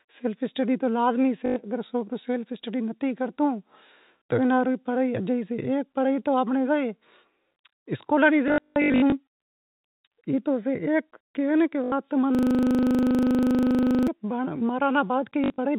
سیلف اسٹڈی تو لازمی سے، اگر سیلف اسٹڈی نتھی کرتا تو پڑہائی اجائی سے، ایک پڑہائی تو اسکولاں ری پڑہائی سے، ایک مانڑاں ری کہے